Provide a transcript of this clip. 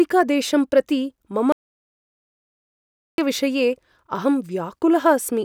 आफ़्रिकादेशं प्रति मम विषये अहं व्याकुलः अस्मि।